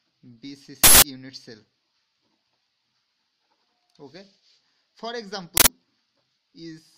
BCC unit cell okay for example is